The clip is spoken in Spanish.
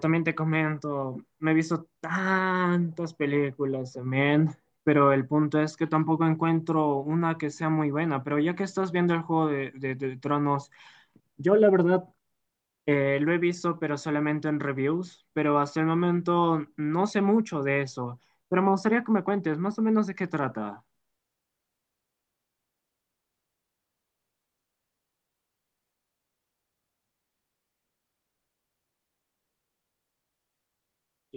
también te comento, me he visto tantas películas también, pero el punto es que tampoco encuentro una que sea muy buena. Pero ya que estás viendo el juego de, de- de Tronos, yo la verdad eh, lo he visto, pero solamente en reviews, pero hasta el momento no sé mucho de eso. Pero me gustaría que me cuentes más o menos de qué trata.